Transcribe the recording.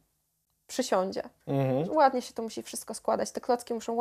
przysiądzie. Mhm. Ładnie się to musi wszystko składać, te klocki muszą